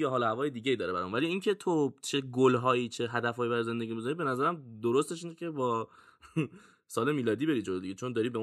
یه حال هوای دیگه داره برام ولی اینکه تو چه گلهایی چه هدفهایی برای زندگی میذاری به نظرم درستش اینه که با سال میلادی بری جلو دیگه چون داری به